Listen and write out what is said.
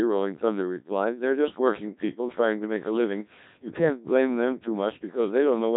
Rolling Thunder replied. They're just working people trying to make a living. You can't blame them too much because they don't know